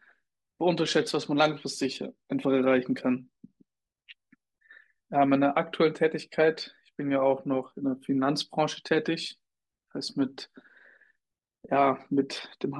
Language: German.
aber unterschätzt, was man langfristig einfach erreichen kann. Ja, meine aktuelle Tätigkeit, ich bin ja auch noch in der Finanzbranche tätig. Das heißt, mit, ja, mit dem